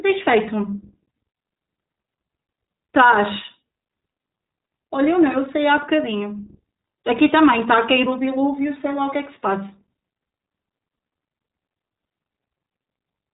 tens feito? Estás? Olha, eu não, eu saí há bocadinho. Aqui também está a cair o dilúvio, sei lá o que é que se passa.